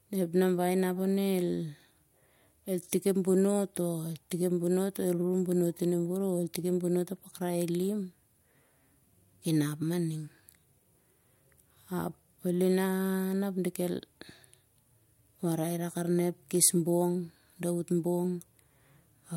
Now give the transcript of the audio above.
nah ep namba kai boroi. Ki nap mah ning ap el inan ap wara ep kes bong ep daut bong